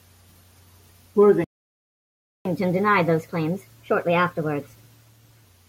Worthington denied those claims shortly afterwards.